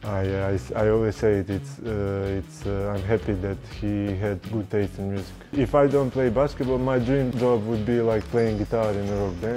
I, I, I, always say it, it's, uh, it's, uh, I'm happy that he had good taste in music. If I don't play basketball, my dream job would be like playing guitar in a rock band.